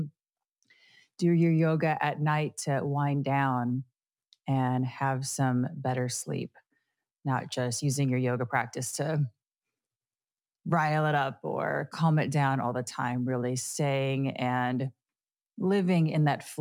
do your yoga at night to wind down and have some better sleep, not just using your yoga practice to rile it up or calm it down all the time, really staying and living in that